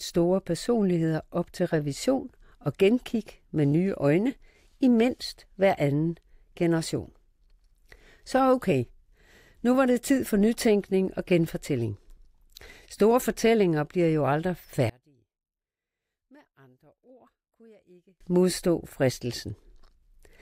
store personligheder op til revision og genkig med nye øjne i mindst hver anden generation. Så okay. Nu var det tid for nytænkning og genfortælling. Store fortællinger bliver jo aldrig færdige. Med andre ord kunne jeg ikke modstå fristelsen.